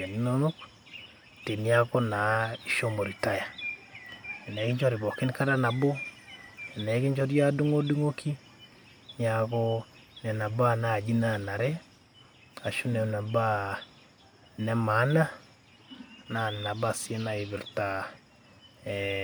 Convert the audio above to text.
inonok reniaku naa ishomo retire tenaa ekinchori pookin kata nabo tenaa ekinchori adung'udung'oki niaku nena baa naaji nanare ashu nena baa ine maana naa nena baa sii naipirrta ee